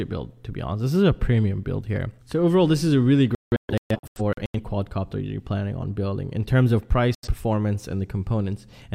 build, to be honest. This is a premium build here. So overall, this is a really great layout for any quadcopter you're planning on building in terms of price, performance, and the components.